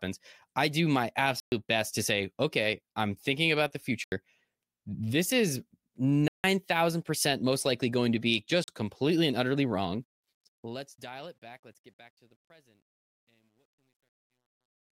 happens? I do my absolute best to say, okay, I'm thinking about the future. This is nine thousand percent most likely going to be just completely and utterly wrong let's dial it back. Let's get back to the present. And what can we start to do focusing